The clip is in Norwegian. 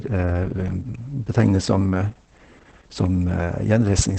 betegne som som gjenreisningstida.